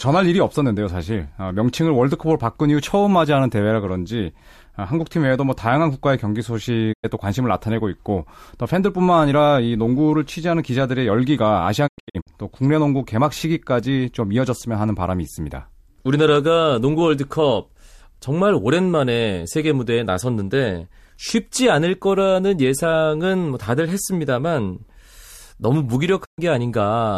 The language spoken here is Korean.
전할 일이 없었는데요, 사실. 어, 명칭을 월드컵을 바꾼 이후 처음 맞이하는 대회라 그런지 어, 한국팀 외에도 뭐 다양한 국가의 경기 소식에 또 관심을 나타내고 있고 또 팬들뿐만 아니라 이 농구를 취재하는 기자들의 열기가 아시안 게임 또 국내 농구 개막 시기까지 좀 이어졌으면 하는 바람이 있습니다. 우리나라가 농구 월드컵 정말 오랜만에 세계 무대에 나섰는데 쉽지 않을 거라는 예상은 뭐 다들 했습니다만 너무 무기력한 게 아닌가